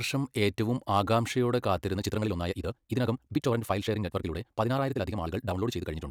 വർഷം ഏറ്റവും ആകാംക്ഷയോടെ കാത്തിരുന്ന ചിത്രങ്ങളിലൊന്നായ ഇത് ഇതിനകം ബിറ്റ്ടോറന്റ് ഫയൽ ഷെയറിംഗ് നെറ്റ്‌വർക്കിലൂടെ പതിനാറായിരത്തിലധികം ആളുകൾ ഡൗൺലോഡ് ചെയ്തുകഴിഞ്ഞിട്ടുണ്ട്.